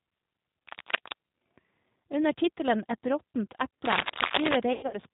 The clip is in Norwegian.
Under tittelen "Et råttent eple" beskriver Reidar